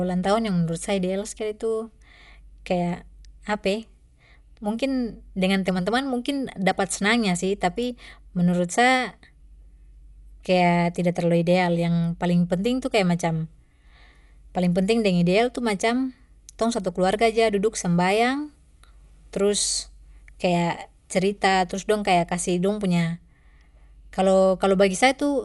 ulang tahun yang menurut sa ideal skali tu kaya mungkin dengan teman teman mungkin dapat senangnya sih tapi menurut sa kaya tidak terlalu ideal yang paling penting tu kaya macam, paling penting deng ideal tu macam tong satu keluarga aja duduk sembayang trus kaya cerita trus dong kaya kasih dong punya kalo kalo bagi sa tu